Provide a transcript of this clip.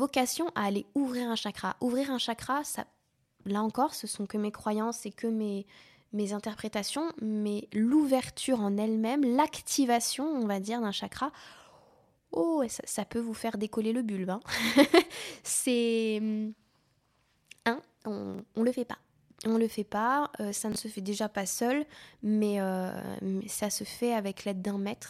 vocation à aller ouvrir un chakra. Ouvrir un chakra, là encore, ce sont que mes croyances et que mes, mes interprétations, mais l'ouverture en elle-même, l'activation, on va dire, d'un chakra, oh, ça, peut vous faire décoller le bulbe. Hein. c'est. Hum, hein, on, ne le fait pas. On le fait pas, euh, ça ne se fait déjà pas seul, euh, mais, ça se fait avec l'aide d'un maître